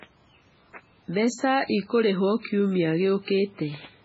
Mbeca ikũrĩhwo kiumia gĩũkĩte.